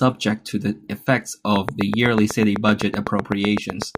subject to the effects of yearly city budget appropriations.